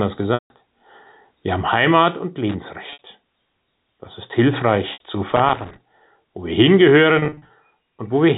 Anders gesagt, wir haben Heimat und Lebensrecht. Das ist hilfreich zu erfahren, wo wir hingehören und wo wir